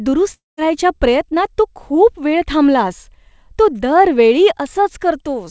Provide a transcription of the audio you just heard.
दुरुस्ती करायच्या प्रयत्नात तू खूप वेळ थांबलास. तू दरवेळी असंच करतोस.